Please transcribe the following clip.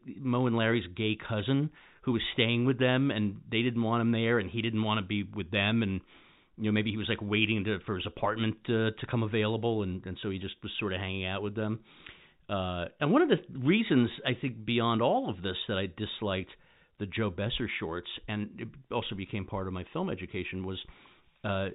Mo and Larry's gay cousin who was staying with them, and they didn't want him there, and he didn't want to be with them, and you know, maybe he was like waiting to, for his apartment to, to come available, and, and so he just was sort of hanging out with them. Uh, and one of the reasons I think beyond all of this that I disliked the Joe Besser shorts, and it also became part of my film education, was uh,